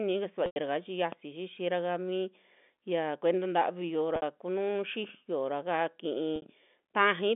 xini kasuarika chi saxii xixira mi yaa kuenta ntavi yoo ra, kunuu xi'iyo ra kaa ki'i tajai